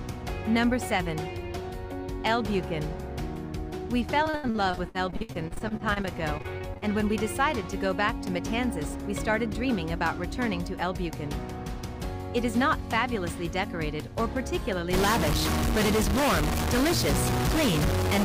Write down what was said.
Number 7. El Bucan. We fell in love with El Bucan some time ago, and when we decided to go back to Matanzas, we started dreaming about returning to El Bucan. It is not fabulously decorated or particularly lavish, but it is warm, delicious, clean, and the overall